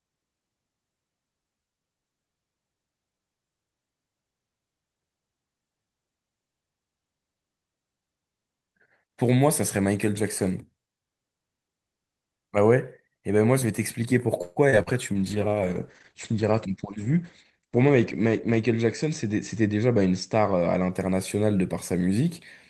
Pour moi, ça serait Michael Jackson. Bah ouais. Et ben moi je vais t'expliquer pourquoi et après tu me diras euh, tu me diras ton point de vue. Pour moi Mike- Ma- Michael Jackson c'était c'était déjà bah, une star euh, à l'international de par sa musique